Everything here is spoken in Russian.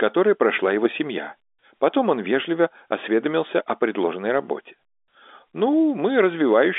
которое прошла его семья. Потом он вежливо осведомился о предложенной работе. «Ну, мы развивающаяся